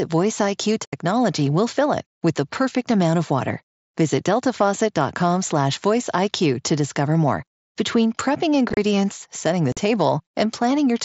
Voice IQ technology will fill it with the perfect amount of water. Visit deltafaucet.com slash voiceiq to discover more. Between prepping ingredients, setting the table, and planning your